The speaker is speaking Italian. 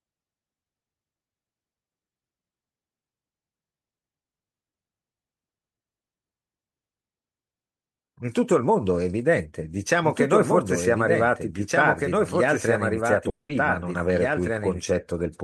In tutto il mondo è evidente. Diciamo che noi forse siamo arrivati più tardi, gli altri hanno iniziato prima a non avere più il concetto del